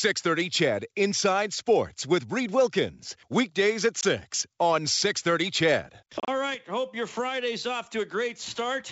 630 CHED Inside Sports with Reid Wilkins. Weekdays at 6 on 630 CHED. All right. Hope your Friday's off to a great start.